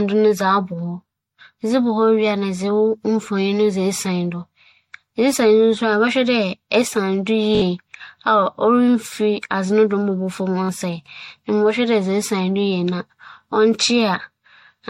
na akyea so a nna